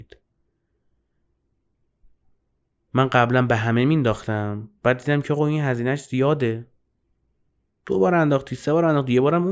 من قبلا به همه مینداختم بعد دیدم که آقا این هزینهش زیاده دو بار انداختی سه بار انداختی یه بارم اون